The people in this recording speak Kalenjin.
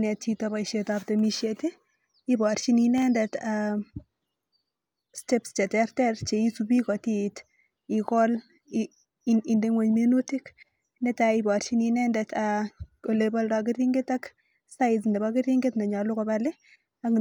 inet chito akono temishet ii ibarchinii inendet (steps) cheterter kotiit indee ngony minutik keringet nenyaluu kobal